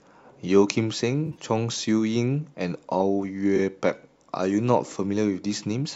Yeo Kim Seng Chong Siew Ying and Au Yue Pak are you not familiar with these names